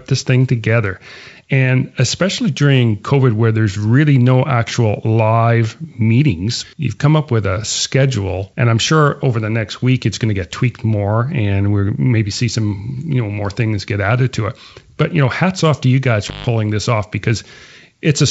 this thing together and especially during COVID, where there's really no actual live meetings, you've come up with a schedule. And I'm sure over the next week, it's going to get tweaked more and we're maybe see some, you know, more things get added to it. But, you know, hats off to you guys pulling this off because it's a